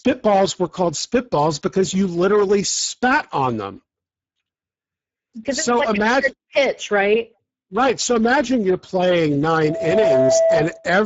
spitballs were called spitballs because you literally spat on them. Because so like imagine pitch, right? Right. So imagine you're playing nine innings, and